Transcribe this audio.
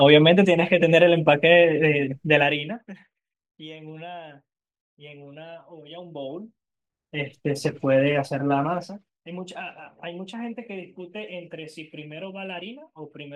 obviamente tienes que tener el empaque de, de la harina y en una, y en una olla, un bowl este, se puede hacer la masa. Hay mucha, a- a- hay mucha gente que discute entre si primero va la harina o primero